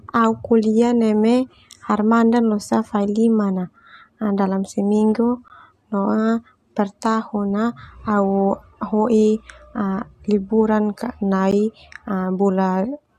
Au kuliah neme hari manda losa fai lima na dalam seminggu no pertahun au hoi liburan nai bula